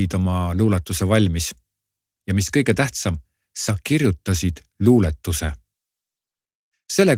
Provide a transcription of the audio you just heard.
oma luuletuse valmis. ja mis kõige tähtsam, sa kirjutasid luuletuse. sellega